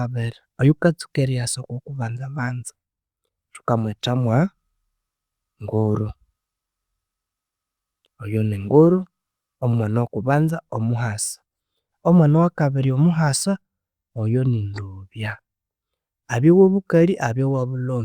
babiri oyukatsuka eryasa oko kubanza banza thukamwetha mwa Nguru oyo ni- Nguru omwana owokubanza omuhasa, omwana owakabiri omuhasa oyo ni ndobya abye wobukallhi abye wobulhume